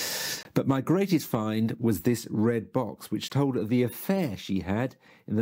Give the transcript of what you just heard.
But my greatest find was this red box, which told of the affair she had in the